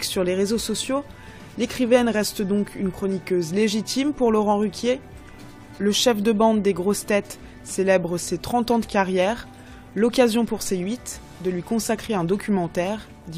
sur les réseaux sociaux, l'écrivaine reste donc une chroniqueuse légitime pour Laurent Ruquier. Le chef de bande des grosses têtes célèbre ses 30 ans de carrière, l'occasion pour ses 8 de lui consacrer un documentaire